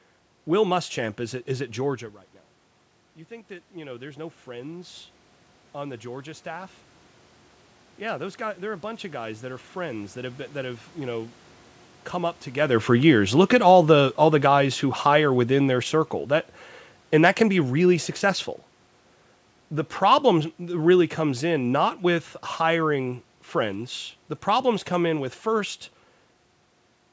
Will Muschamp is at, is at Georgia right now. You think that you know there's no friends on the Georgia staff? Yeah, those guys. There are a bunch of guys that are friends that have been, that have you know come up together for years. Look at all the all the guys who hire within their circle. That and that can be really successful. The problem really comes in not with hiring friends, the problems come in with first,